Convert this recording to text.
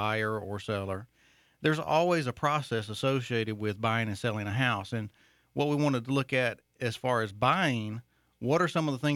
buyer or seller, there's always a process associated with buying and selling a house, and what we wanted to look at as far as buying, what are some of the things